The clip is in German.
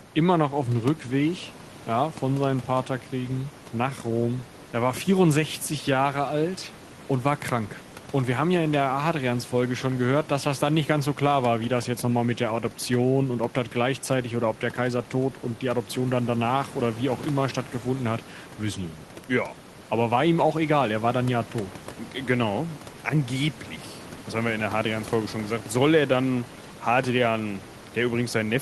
immer noch auf dem Rückweg ja, von seinen Paterkriegen nach Rom. Er war 64 Jahre alt und war krank. Und wir haben ja in der adrians folge schon gehört, dass das dann nicht ganz so klar war, wie das jetzt nochmal mit der Adoption und ob das gleichzeitig oder ob der Kaiser tot und die Adoption dann danach oder wie auch immer stattgefunden hat, wissen wir nicht. Ja. Aber war ihm auch egal, er war dann ja tot. Genau, angeblich. Das haben wir in der Hadrians-Folge schon gesagt. Soll er dann Hadrian der übrigens sein